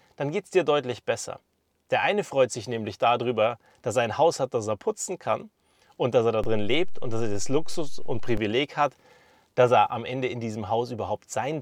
dann geht es dir deutlich besser. Der eine freut sich nämlich darüber, dass er ein Haus hat, das er putzen kann und dass er da drin lebt und dass er das Luxus und Privileg hat, dass er am Ende in diesem Haus überhaupt sein